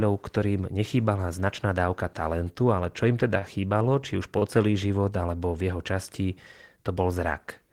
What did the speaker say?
ktorým nechýbala značná dávka talentu, ale čo im teda chýbalo, či už po celý život alebo v jeho časti, to bol zrak.